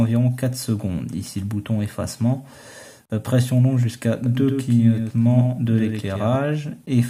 environ 4 secondes. Ici le bouton effacement. Euh, pression Pressionnons jusqu'à deux clignotements de l'éclairage.